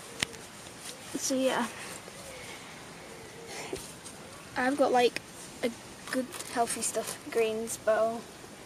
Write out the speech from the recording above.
So yeah, I've got like a good healthy stuff, greens bowl,